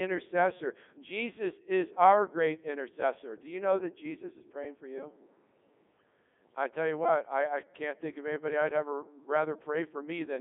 intercessor. Jesus is our great intercessor. Do you know that Jesus is praying for you? I tell you what, I, I can't think of anybody I'd ever rather pray for me than,